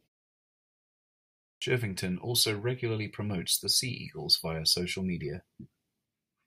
Shirvington also regularly promotes the Sea Eagles via social media.